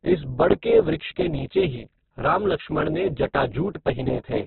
इस बड़ के वृक्ष के नीचे ही, राम लक्ष्मण ने, जटाजूट पहिने थे